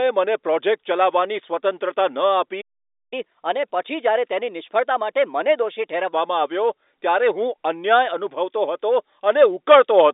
મને પ્રોજેક્ટ ચલાવવાની સ્વતંત્રતા ન આપી અને પછી જ્યારે તેની નિષ્ફળતા માટે મને દોષી ઠેરવવામાં આવ્યો, ત્યારે હું અન્યાય અનુભવતો હતો અને ઉકળતો